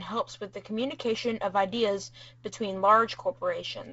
helps with the communication of ideas between large corporations.